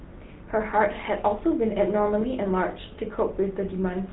her heart had also been abnormally enlarged to cope with the demand